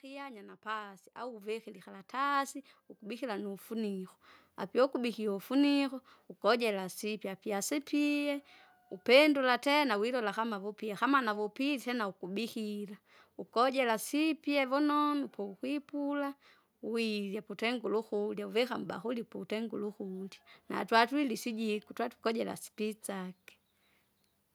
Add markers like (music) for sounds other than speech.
pakianya napasi, au uvikile ikaratasi! ukubikila nufuniko, apiukubikie ufuniko, ukojela asipya pyasipie, (noise) upindula tena wilola kama vupya kama nuvupi tena ukubikire. ukojela sipye vononu poukwipula, wirya kutenga ulukulya uvika mubakuri poutenga ulkurya (noise) natwatwile isijiku twatukojela sipitsake.